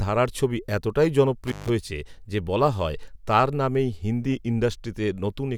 ধারার ছবি এতটাই জনপ্রিয় হয়েছে যে বলা হয়, তাঁর নামেই হিন্দি ইন্ডাস্ট্রিতে নতুন